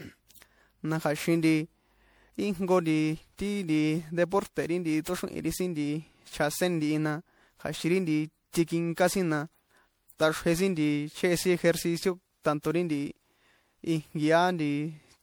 na kja̱xin nti íjnko nti ti nti deporte̱ ri nti tóxrihi̱n ri sin chjaséni ntihi na kja̱xin ri nti tikinká sin na taxrje sin nti chehe sin ejercicio tanto ri nti ijnki á nti